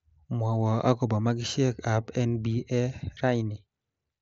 Mwowo akobo markishekab N.B.A raini